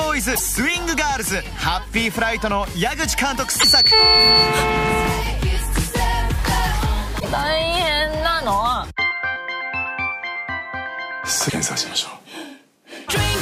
ボーイズスイングルズハッピーフライトの矢口監督作大変なのす検査しましょう